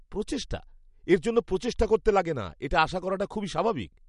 প্রচেষ্টা? এর জন্য প্রচেষ্টা করতে লাগে না, এটা আশা করাটা খুবই স্বাভাবিক।